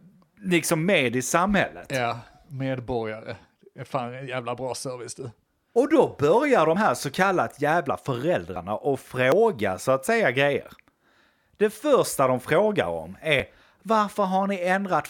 liksom med i samhället. Ja, medborgare. Det är fan en jävla bra service du. Och då börjar de här så kallat jävla föräldrarna och fråga så att säga grejer. Det första de frågar om är varför har ni ändrat